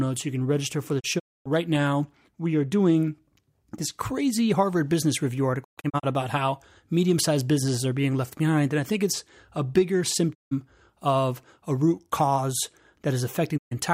notes. You can register for the show right now. We are doing this crazy Harvard Business Review article came out about how medium sized businesses are being left behind. And I think it's a bigger symptom of a root cause that is affecting entire